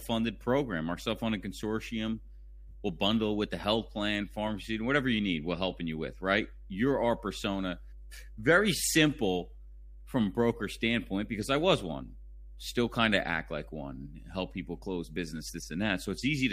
funded program, our self funded consortium We'll bundle with the health plan, pharmacy, and whatever you need, we're helping you with, right? You're our persona. Very simple from broker standpoint because I was one. Still kind of act like one, help people close business, this and that. So it's easy to